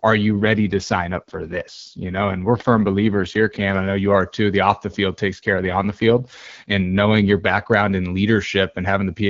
Are you ready to sign up for this? You know, and we're firm believers here, Cam. I know you are too. The off the field takes care of the on the field. And knowing your background in leadership and having the